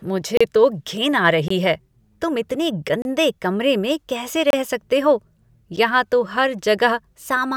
मुझे तो घिन आ रही है, तुम इतने गंदे कमरे में कैसे रह सकते हो, यहाँ तो हर जगह सामान